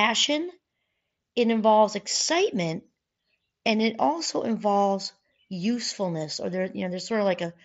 passion it involves excitement and it also involves usefulness or there you know there's sort of like a